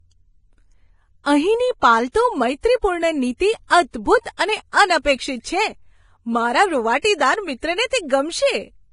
અહીંની પાલતુ મૈત્રીપૂર્ણ નીતિ અદ્ભૂત અને અનપેક્ષિત છે મારા રુંવાટીદાર મિત્રને તે ગમશે!